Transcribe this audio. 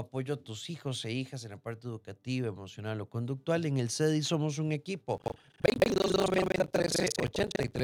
apoyo a tus hijos e hijas en la parte educativa, emocional o conductual, en el CEDI somos un equipo. 2290 1383